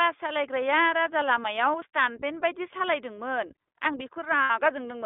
बास सालायग्राया राजालामायाव स्टान्टमेन बायदि सालायदोंमोन, आं बिखौ रागा जोंदोंमोन।